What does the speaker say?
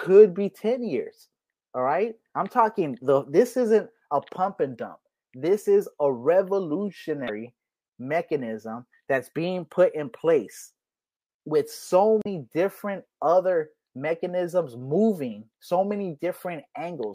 could be 10 years. All right. I'm talking the this isn't a pump and dump. This is a revolutionary mechanism that's being put in place with so many different other mechanisms moving, so many different angles.